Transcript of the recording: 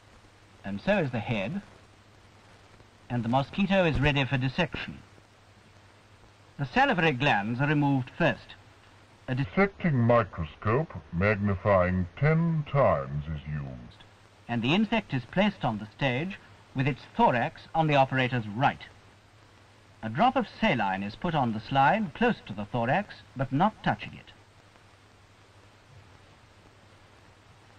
And so is the head. And the mosquito is ready for dissection. The salivary glands are removed first. A dissecting microscope magnifying 10 times is used. And the insect is placed on the stage with its thorax on the operator's right. A drop of saline is put on the slide close to the thorax, but not touching it.